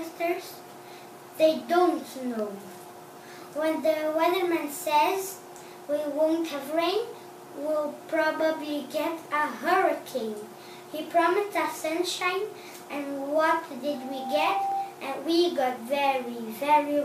forecasters. They don't know. When the weatherman says we won't have rain, we'll probably get a hurricane. He promised us sunshine and what did we get? And we got very, very